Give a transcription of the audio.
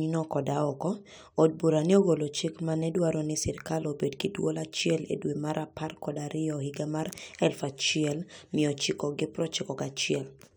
pinyno koda oko, od bura ne ogolo chik ma ne dwaro ni sirkal obed gi duol achiel e dwe mar apar kod ariyo higa 1991.